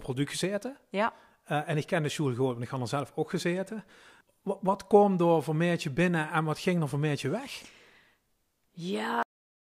product gezeten. Ja. Eh, en ik ken de school gewoon, ik had er zelf ook gezeten. Wat, wat kwam door Meertje binnen en wat ging er Meertje weg? Ja,